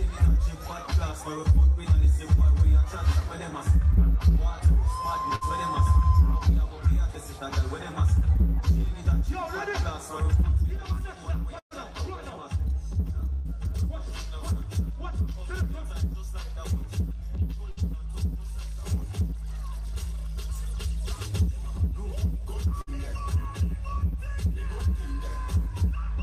What?